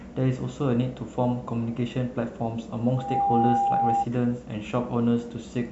there is also a need to form communication platforms among like residents and shop owners to seek